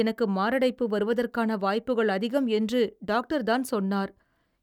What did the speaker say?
எனக்கு மாரடைப்பு வருவதற்கான வாய்ப்புகள் அதிகம் என்று டாக்டர் தான் சொன்னார்.